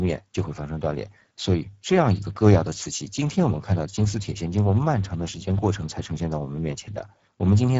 面就会发生断裂。所以这样一个哥窑的瓷器，今天我们看到的金丝铁线经过漫长的时间过程才呈现到我们面前的。我们今天